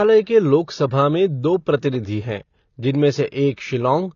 के लोकसभा में दो प्रतिनिधि हैं, जिनमें से एक शिल्लॉंग